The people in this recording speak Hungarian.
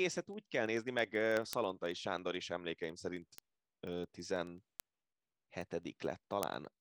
egészet úgy kell nézni, meg Szalontai Sándor is emlékeim szerint 17 lett talán